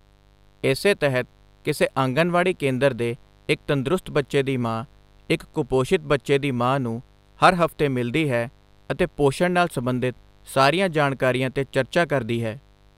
ਇਸੇ ਤਹਿਤ ਕਿਸੇ ਆਂਗਣਵਾੜੀ ਕੇਂਦਰ ਦੇ ਇੱਕ ਤੰਦਰੁਸਤ ਬੱਚੇ ਦੀ ਮਾਂ, ਇੱਕ ਕੁਪੋਸ਼ਿਤ ਬੱਚੇ ਦੀ ਮਾਂ ਨੂੰ ਹਰ ਹਫ਼ਤੇ ਮਿਲਦੀ ਹੈ ਅਤੇ ਪੋਸ਼ਣ ਨਾਲ ਸਬੰਧਿਤ ਸਾਰੀਆਂ ਜਾਣਕਾਰੀਆਂ ਤੇ ਚਰਚਾ ਕਰਦੀ ਹੈ।